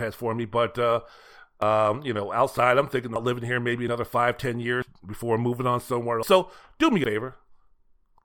has for me? But uh, um, you know, outside I'm thinking about living here maybe another five ten years before moving on somewhere So do me favor